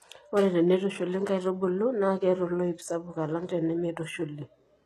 Ore teneitushuli nkaitubulu naa keeta oloip sapuk ala tenemeitushuli.